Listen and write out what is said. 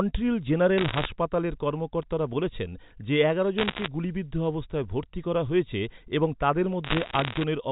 Montreal general হাসপাতালের কর্মকর্তারা বলেছেন, যে এগারো জনকে গুলিবিদ্ধ অবস্থায় ভর্তি করা হয়েছে এবং তাদের মধ্যে আট জনের